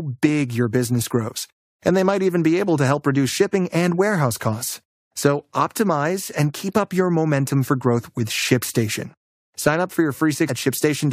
big your business grows. And they might even be able to help reduce shipping and warehouse costs. So optimize and keep up your momentum for growth with ShipStation. Sign up for your free 60 at shipstation.com